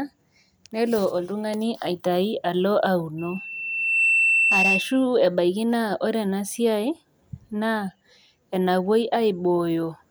nelo oltung'ani aitai alo aunoo arashu ebaiki naa ore ena siai naa enapuoi aibooyo